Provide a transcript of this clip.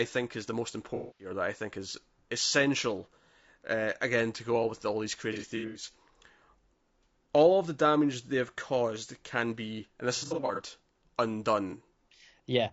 think is the most important that I think is essential, uh, again, to go on with all these crazy theories. All of the damage they have caused can be, and this is the word, undone. Yeah,